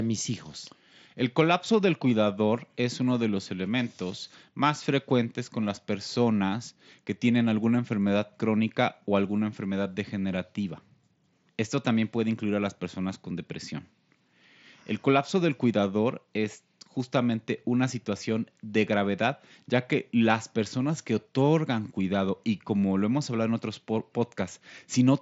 mis hijos. El colapso del cuidador es uno de los elementos más frecuentes con las personas que tienen alguna enfermedad crónica o alguna enfermedad degenerativa. Esto también puede incluir a las personas con depresión. El colapso del cuidador es justamente una situación de gravedad, ya que las personas que otorgan cuidado, y como lo hemos hablado en otros podcasts, si no